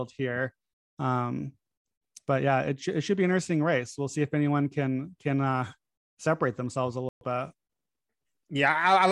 here. Um, but yeah, it, sh- it should be an interesting race. We'll see if anyone can can uh, separate themselves a little bit. Yeah, I, I